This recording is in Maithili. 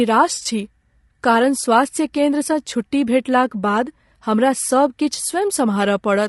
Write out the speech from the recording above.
निराश छी कारण स्वास्थ्य केन्द्रसँ छुट्टी भेटलाक बाद हमरा सब किछु स्वयं सम्हारय पड़त।